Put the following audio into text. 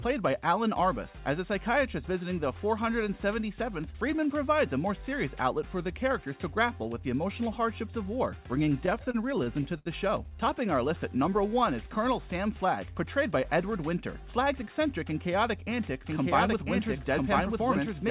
played by Allan Arbus. As a psychiatrist visiting the 477th, Freeman provides a more serious outlet for the characters to grapple with the emotional hardships of war, bringing depth and realism to the show. Topping our list at number 1 is Colonel Sam Flagg, portrayed by Edward Winter. Flagg's eccentric and chaotic antics, combined with Winter's deadpan performance, make him a